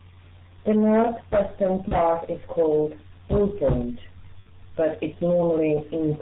The north-western part is called Bull Point, but is normally